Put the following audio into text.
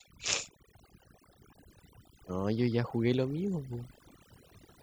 No, yo ya jugué lo mío, po.